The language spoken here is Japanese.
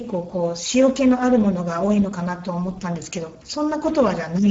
構こう、塩気のあるものが多いのかなと思ったんですけど、そんなことはじゃな